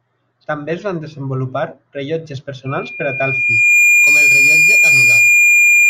També es van desenvolupar rellotges personals per a tal fi, com el rellotge anular.